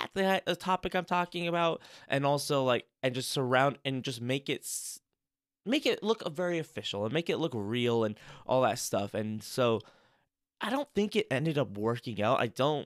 at the, the topic I'm talking about, and also like and just surround and just make it make it look very official and make it look real and all that stuff. And so I don't think it ended up working out. I don't.